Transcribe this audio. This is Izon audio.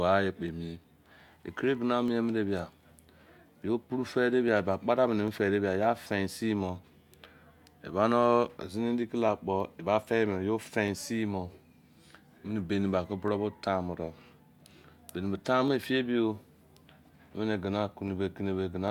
gha ye kpo emi ekiri gina mu mine bia yo opuru fei de bia be akpada mene emi fei ḏe bia ya fein sin boh eba ne zini endi kela kpo eba fei boh yo fein sin boh emene beni ba ake boro bo tammu doh beni be tammui efie bi yo e mene egina akubo okine beh egina